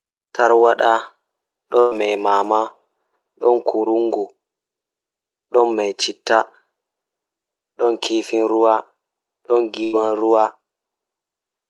Woodi liddi jei be wiyata dum kurungu, woodi loopewu, woodi jei be wiyata dum banda woodi liddi parpasa, woodi tarwada, woodi perteeji, woodi koode jei be wiyata dum starfish, woodi loopewu, bendeeji,